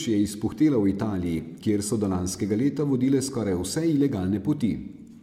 je izpuhtela v Italiji, kjer so do lanskega leta vodile skoraj vse ilegalne poti.